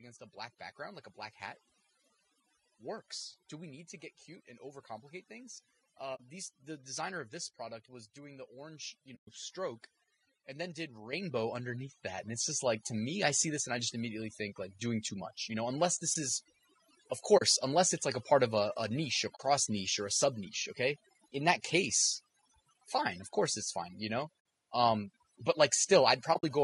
against a black background, like a black hat, works. Do we need to get cute and overcomplicate things? Um, these the designer of this product was doing the orange, you stroke, and then did rainbow underneath that, and it's just like to me, I see this and I just immediately think like doing too much, you know, unless this is. Of course, unless it's like a part of a, a niche, a cross niche, or a sub niche, okay? In that case, fine. Of course, it's fine, you know? Um, but like still, I'd probably go